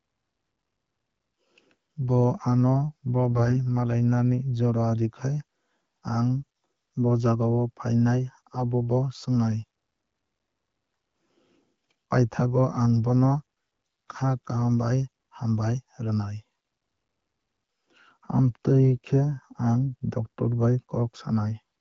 Bo ano bo bai malainani jora rwkhai ang bo jagao fainai abobo swngnai. Paithago ang bono kha kaham bai hambai rwnai. Amtwui khe ang doctor bai kok sanai.